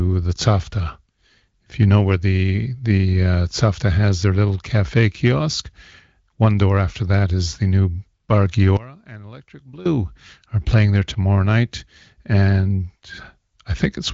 the Tsafta. If you know where the the uh, has their little cafe kiosk, one door after that is the new Bar Giora and Electric Blue are playing there tomorrow night, and I think it's